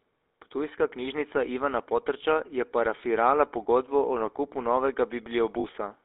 Ptujska knjižnica Ivana Potrča je parafirala pogodbo o nakupu novega bibliobusa.